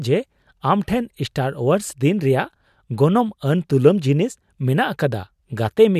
ᱡᱮ ᱟᱢ ᱴᱷᱮᱱ ᱥᱴᱟᱨ ᱳᱣᱟᱨᱥ ᱫᱤᱱ ᱨᱮᱭᱟᱜ ᱜᱚᱱᱚᱝᱼᱟᱱ ᱛᱩᱢᱟᱹᱞ ᱡᱤᱱᱤᱥ ᱢᱮᱱᱟᱜ ᱟᱠᱟᱫᱟ ᱾ (ᱜᱟᱛᱮ ᱑)